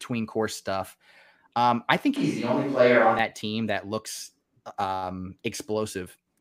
between course stuff. Um, I think he's the only player on that team that looks um, explosive